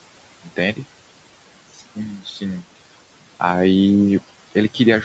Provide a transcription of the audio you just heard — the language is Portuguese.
Entende? Sim, sim. Aí ele queria